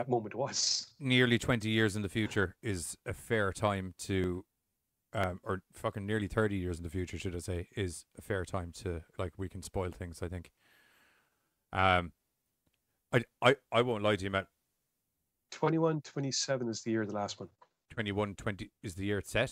that moment was. Nearly 20 years in the future is a fair time to, um, or fucking nearly 30 years in the future, should I say, is a fair time to like we can spoil things. I think. Um, I I I won't lie to you, Matt. 21, 27 is the year of the last one. 21, 20 is the year it's set.